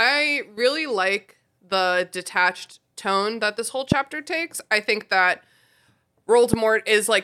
I really like the detached tone that this whole chapter takes. I think that Mort is like